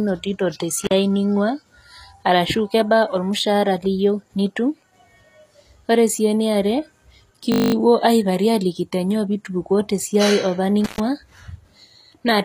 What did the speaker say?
linotito opa tesiai ningua ashu kebaa olmushara loyiou nitum,. Ore sii ene are kipuoi aiparie ajoki kainyoo pee itupukuo opa tesiai nitii ninguaa naa